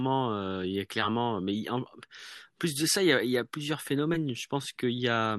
clairement, euh, il y a clairement, mais il- en en plus de ça, il y a, il y a plusieurs phénomènes. Je pense qu'il y a